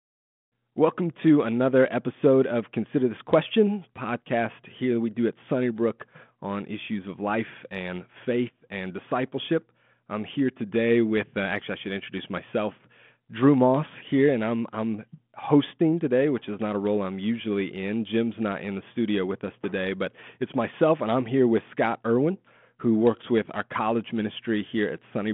Welcome to another episode of Consider This Question podcast. Here we do at Sunnybrook on issues of life and faith and discipleship. I'm here today with uh, actually I should introduce myself, Drew Moss here, and I'm I'm hosting today, which is not a role I'm usually in. Jim's not in the studio with us today, but it's myself, and I'm here with Scot Irwin, who works with our college ministry here at Sunnybrook